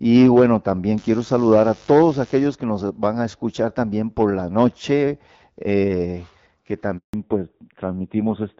Y bueno, también quiero saludar a todos aquellos que nos van a escuchar también por la noche, eh, que también pues transmitimos